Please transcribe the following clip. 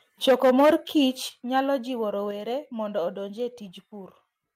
Choko mor kich nyalo jiwo rowere mondo odonj e tij pur.